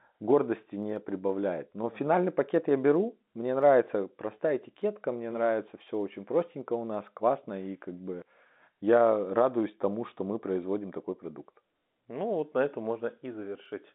гордости не прибавляет. Но финальный пакет я беру, мне нравится простая этикетка, мне нравится все очень простенько у нас, классно и как бы я радуюсь тому, что мы производим такой продукт. Ну, вот на этом можно и завершить.